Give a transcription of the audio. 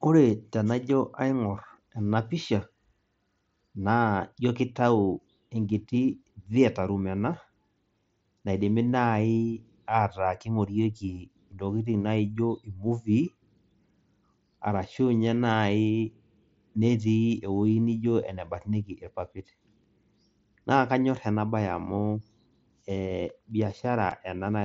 Ore tenajo aing'or ena pisha, naa ijo kitau enkiti theatre room ena, naidimi nai ataa king'orieki intokiting' naijo nai imuvii, arashu nye nai netii ewoi nijo enebarnieki irpapit. Naa kanyor enabae amu, biashara ena